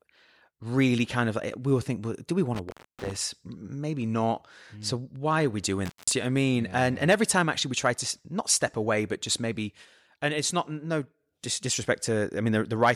really kind of we will think well, do we want this maybe not mm. so why are we doing do you know what i mean yeah. and and every time actually we try to not step away but just maybe and it's not no dis- disrespect to i mean the, the